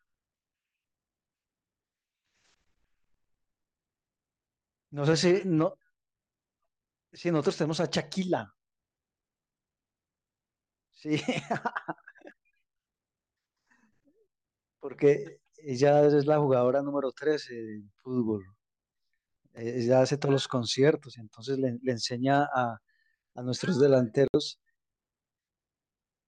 No sé si, no, si nosotros tenemos a Chaquila Sí, porque ella es la jugadora número 13 del fútbol. Eh, Ella hace todos los conciertos, entonces le, le enseña a, a nuestros delanteros,